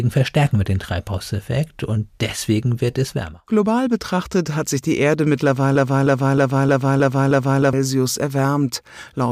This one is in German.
verstärken verstärken wir den Treibhauseffekt und deswegen wird es wärmer. Global betrachtet hat sich die Erde mittlerweile Celsius erwärmt. Laut